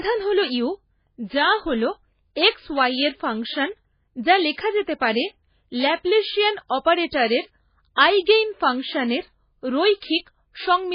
হল ইউ যা হল এক্স ওয়াই এর ফাংশন যা লেখা যেতে পারে ল্যাপলেশিয়ান অপারেটরের আইগেনফাংশনের রৈখিক